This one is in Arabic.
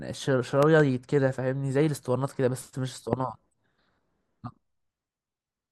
شر- شرايط كده فاهمني زي الاسطوانات كده بس مش اسطوانات